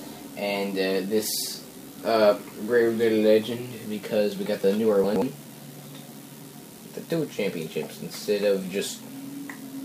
And uh, this uh, Brave Legend because we got the newer one. The two championships instead of just